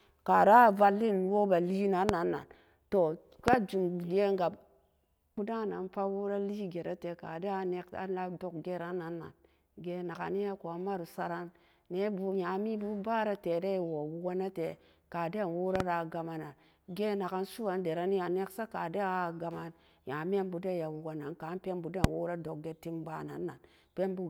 ka ran a vallen wo ma lee nan-nan toh bee jum ga'an ga pen bu dan nan pat wo ra lee a je ree te ka den a nak a dog jeran nan-nan ga'an na ken ne ku a maro saren nebu nyami ba bari tee e non wo wokeni ne te ka den wora a gam men nan ge'an naken su'uandaran a neksa ka den wora a gam men nyameen bu den ma woken nan ka pen buden wo dog vet tim ba'an nan pen bu